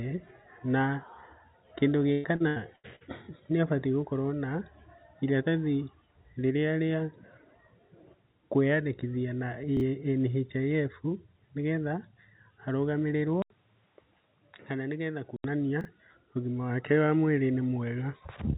Na kĩndũ gĩa kana, nĩ abatiĩ gũkorwo na, iratathi rĩrĩa rĩa kũĩyandĩkithia na NHIF, nĩgetha arũgamĩrĩrwo, kana nĩgetha kuonania ũgima wake mwĩrĩ nĩ mwega.